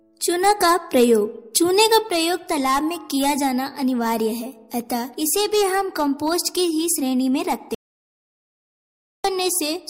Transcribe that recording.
चूना का प्रयोग चूने का प्रयोग तालाब में किया जाना अनिवार्य है अतः इसे भी हम कंपोस्ट की ही श्रेणी में रखते करने से